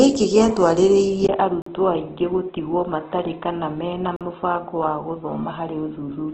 Gĩkĩ gĩatũarĩrĩire arutwo aingĩ gũtigwo matarĩ kana mena mũbango wa gũthoma harĩ ũthuthuriainĩ